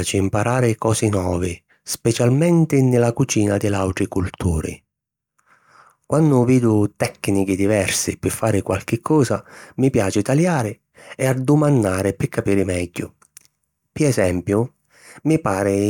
mparari cosi novi, specialmenti nni la cucina di l'àutri culturi. Quannu vidu tècnichi diversi pi fari qualchi cosa, mi piaci taliari e addumannari pi capiri megghiu. Pi esempiu mi pari